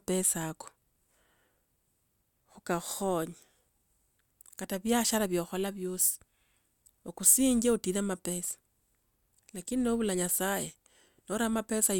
mapesa aku, okhahonye. Kata biashara vyo khola vyosi, okusinje otire mapesa, lakini nobula nyasaye, bora mapesa